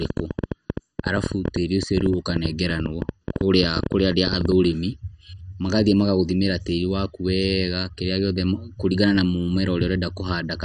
ũrĩkũ. Arabu tĩri ũcio ũkanengeranwo kũrĩa kũrĩ arĩa athũrĩmi, magathiĩ magagũthimĩra tĩri waku wega, kĩrĩa gĩothe kũringana na mũmera ũrĩa ũrenda kũhanda